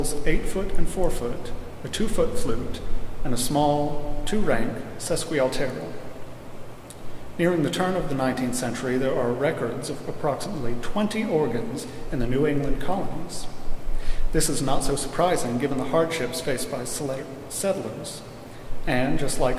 8 foot and 4 foot, a 2 foot flute, and a small, two rank sesquialtera. Nearing the turn of the 19th century, there are records of approximately 20 organs in the New England colonies. This is not so surprising given the hardships faced by settlers. And just like